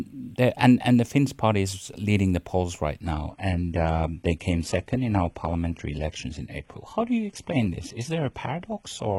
And the, and and the Finns party is leading the polls right now, and um, they came second in our parliamentary elections in April. How do you explain this? Is there a paradox